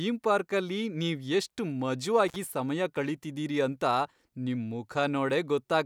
theme ಪಾರ್ಕಲ್ಲಿ ನೀವ್ ಎಷ್ಟ್ ಮಜ್ವಾಗಿ ಸಮಯ ಕಳೀತಿದೀರಿ ಅಂತ ನಿಮ್ ಮುಖ ನೋಡೇ ಗೊತ್ತಾಗ್ತಿದೆ